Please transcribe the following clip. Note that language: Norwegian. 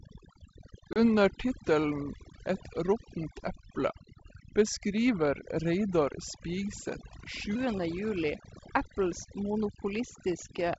Under tittelen "Et råttent eple" beskriver Reidar Spigseth 7. juli Apples monopolistiske